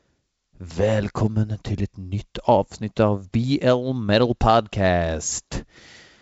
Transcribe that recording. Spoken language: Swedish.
Välkommen till ett nytt avsnitt av BL Metal Podcast.